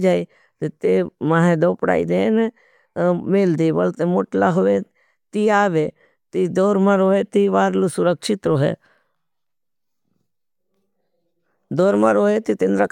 जाएं। ती महे दोपड़ाई दें, मेल दीवल ते मुटला हुए, ती आवे, ती दोर मा रोहे। ती वारलु सुरक्षित रोहे, दोर मा रोहे, ती तिन रखा